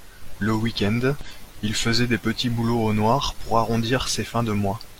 Le week-end, il faisait des petits boulots au noir pour arrondir ses fins de mois